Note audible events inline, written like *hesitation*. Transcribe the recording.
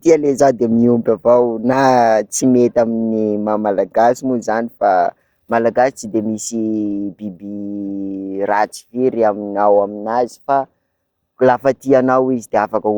tia ley zaho de miompy avao na tsy mety amin'ny maha-Malagasy moa zany fa, Malaagasy tsy de misy biby, *hesitation* ratsy firy ao amin'azy, la fa tianao izy de afaka